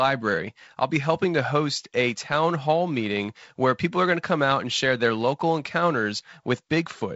Library. I'll be helping to host a town hall meeting where people are going to come out and share their local encounters with Bigfoot.